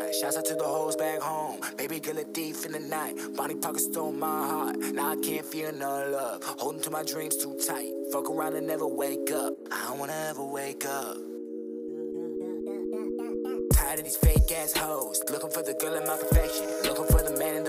Shouts out to the hoes back home. Baby girl a thief in the night. Bonnie Parker stole my heart. Now I can't feel no love. Holding to my dreams too tight. Fuck around and never wake up. I don't wanna ever wake up tired of these fake ass hoes. Looking for the girl in my perfection. Looking for the man in the